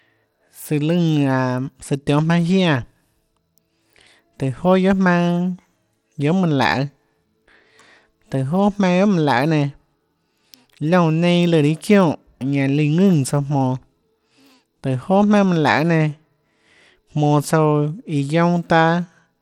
søã lùnã aã søã tionhâ jmaønâ jiánã tùhå joà guiohà jmaønâ guiohà mønâ laøê tùhå joà jmaønâ guiohà mønâ laøê nenã liónã neinâ lùã raâ çionè lùã ðùnã tsouã jmonå tùhå joà guiohà manâ mønã laøê nenã jmonå tsouã iã guionâ taâ